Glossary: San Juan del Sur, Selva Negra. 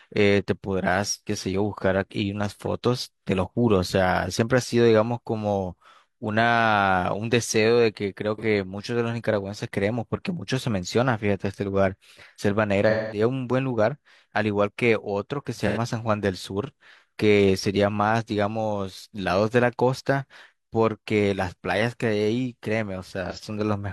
eh, te podrás, qué sé yo, buscar aquí unas fotos, te lo juro, o sea, siempre ha sido, digamos, como una, un deseo de que creo que muchos de los nicaragüenses queremos, porque mucho se menciona, fíjate, este lugar, Selva Negra, un buen lugar, al igual que otro que se llama San Juan del Sur que sería más, digamos, lados de la costa, porque las playas que hay ahí, créeme, o sea, son de los